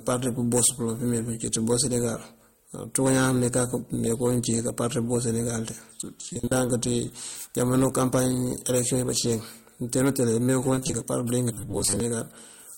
káapar dí pëëmbos pëloŋ píimeempi páancíiţëpi pëëmbos senegal. Káanţú bañaan meenkak meen kooncí káapar ţí pëëmbos senegal ţí. Ţí ndank ţí jámano káampañ elekësiyoŋ yin náancí, mëënten utele këëmeenko uncí káapar dí pëbos senegal.